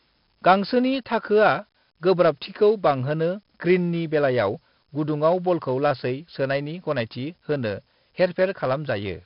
गांसोनि थाखोआ गोब्राब्थिखौ बांहोनो ग्रीननि बेलायाव गुदुङाव बलखौ लासै सोनायनि गनायथि होनो हेरफेर खालाम जायो।